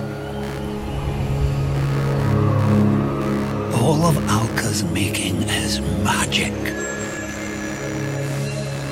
All of Alca's making is magic.